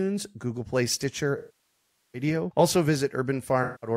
Google Play, Stitcher, iHeartRadio. Also visit urbanfarm.org